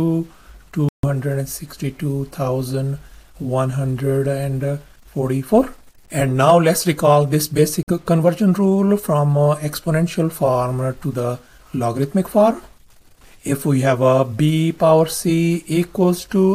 to 262,144 and now let's recall this basic conversion rule from uh, exponential form to the logarithmic form if we have a b power c equals to